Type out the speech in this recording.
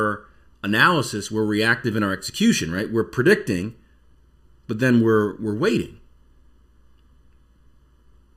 analysis, we're reactive in our execution, right? We're predicting, but then we're we're waiting.